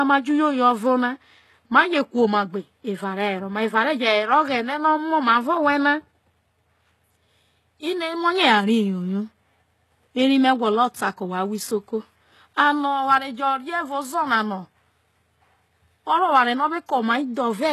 ma je kumagbe eva je were oghene no o ma ma avo̱ owhe na inno emo rie ero wouwou ano oware jo rie wa ahwo isoko no̱ be be ome evuhu evao ozo̱ na no obe ke oma idhuve